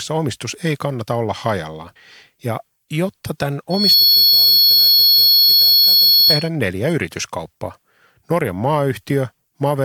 omistus ei kannata olla hajallaan. Ja jotta tämän omistuksen saa yhtenäistettyä, pitää käytännössä tehdä neljä yrityskauppaa. Norjan maayhtiö,